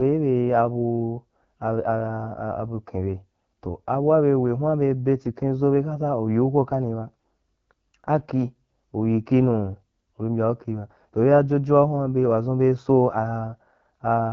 be ibe abuu a abuken be toh abua be we huan bel betsike n ʒo be kata uyiuko kani ba akhi uyi kho nuu ui mbyau khi, toh ayal jojoa huan wadʒun bei so a